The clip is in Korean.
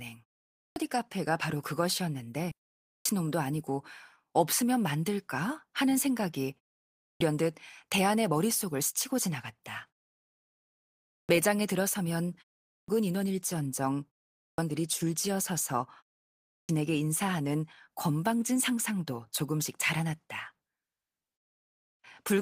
스터디 카페가 바로 그것이었는데 미친놈도 아니고 없으면 만들까 하는 생각이 불현듯 대안의 머릿속을 스치고 지나갔다. 매장에 들어서면 적은 인원일지언정 직원들이 줄지어 서서 자신에게 인사하는 건방진 상상도 조금씩 자라났다.